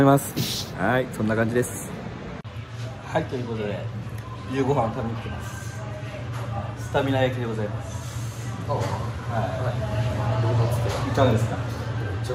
いますはいそんな感じですはいということで夕ご飯食べに来てますスタミナ焼きでございますああはいどうなんでいかがですかめっちゃう